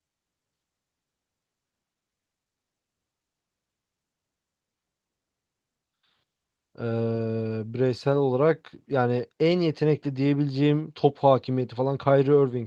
Eee, bireysel olarak yani en yetenekli diyebileceğim top hakimiyeti falan Kyrie Irving.